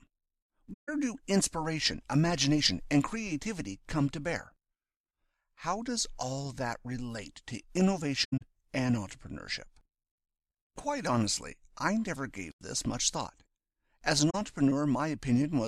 Where do inspiration, imagination, and creativity come to bear? How does all that relate to innovation and entrepreneurship? Quite honestly, I never gave this much thought. As an entrepreneur, my opinion